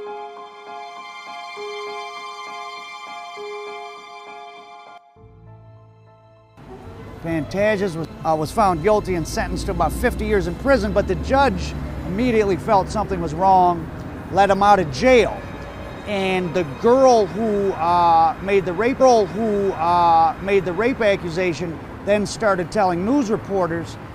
Pantages was, uh, was found guilty and sentenced to about 50 years in prison, but the judge immediately felt something was wrong, let him out of jail. And the girl who uh, made the rape accusation then started telling news reporters